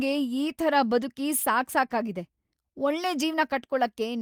ಈ ಥರ ಬದುಕಿ ಸಾಕ್ಸಾಕಾಗಿದೆ! ಒಳ್ಳೆ ಜೀವ್ನ ಕಟ್ಕೊಳಕ್ಕೆ